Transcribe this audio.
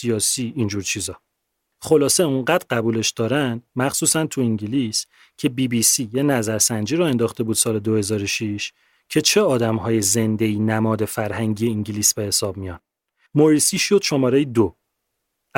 سیاسی اینجور چیزا خلاصه اونقدر قبولش دارن مخصوصا تو انگلیس که بی بی سی یه نظرسنجی رو انداخته بود سال 2006 که چه آدم های نماد فرهنگی انگلیس به حساب میان موریسی شد شماره دو